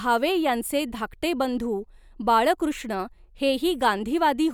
भावे यांचे धाकटे बंधू बाळकृष्ण हेही गांधीवादी